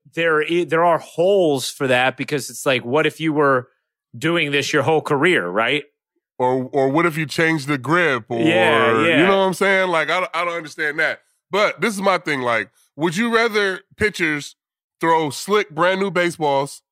there there are holes for that because it's like, what if you were doing this your whole career, right? or or what if you change the grip or yeah, yeah. you know what I'm saying? Like I don't, I don't understand that. But this is my thing. Like, would you rather pitchers throw slick brand new baseballs